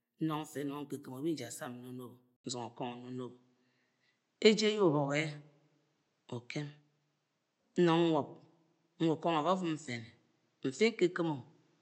Numg mfẹnẹ mung nkukumo be ri ji dasam monobo. nzumgo nkongo nonobo eje ye mbok nẹ ukẹm ukẹm mumg muo̱b. nuaka ubọngọ eqauum mtene mfi maikuno